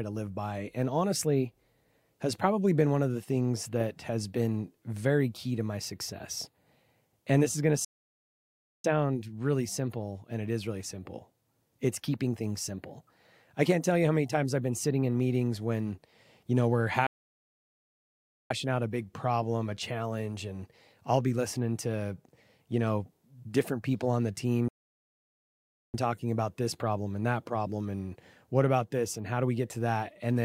to live by. And honestly, has probably been one of the things that has been very key to my success. And this is going to sound really simple, and it is really simple. It's keeping things simple. I can't tell you how many times I've been sitting in meetings when, you know, we're hashing out a big problem, a challenge, and I'll be listening to, you know, different people on the team talking about this problem and that problem and what about this and how do we get to that? And